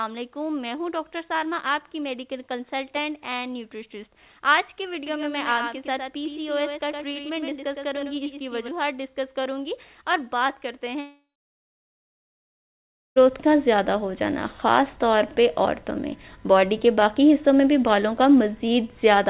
असलम मैं हूँ डॉक्टर सारमा आपकी मेडिकल कंसल्टेंट एंड न्यूट्रिशनिस्ट आज के वीडियो में मैं आपके साथ पी का ट्रीटमेंट डिस्कस करूँगी इसकी वजूहत डिस्कस करूंगी और बात करते ग्रोथ का ज़्यादा हो जाना ख़ास तौर पे औरतों में बॉडी के बाकी हिस्सों में भी बालों का मज़ीद ज़्यादा